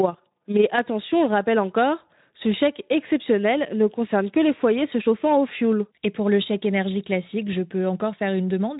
bois. Mais attention, on le rappelle encore, ce chèque exceptionnel ne concerne que les foyers se chauffant au fioul. Et pour le chèque énergie classique, je peux encore faire une demande